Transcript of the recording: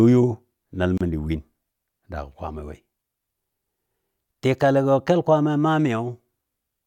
yo nəl məndi win daagɔ Kwaama woi tɨkalɨgɔ kel kwaammai a maa mɨ